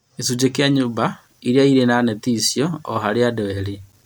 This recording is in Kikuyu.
Gĩcunjĩ kĩa nyũmba iria cirĩ na neti ici o harĩ andũ eerĩ